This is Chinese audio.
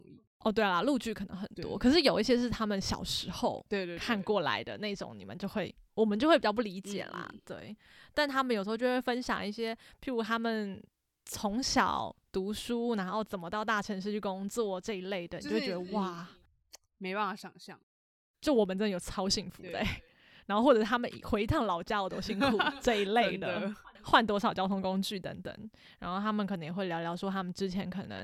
艺哦，对啦，陆剧可能很多，可是有一些是他们小时候对对看过来的那种，你们就会我们就会比较不理解啦。对，但他们有时候就会分享一些，譬如他们从小读书，然后怎么到大城市去工作这一类的，你就会觉得哇，没办法想象。就我们真的有超幸福的，然后或者他们回一趟老家我都辛苦 这一类的。换多少交通工具等等，然后他们可能也会聊聊说他们之前可能